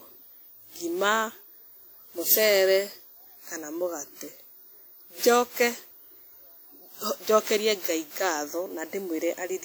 ngima, mũcere kana mũgate. Njoke njokerie Ngai ngatho na ndĩmwĩre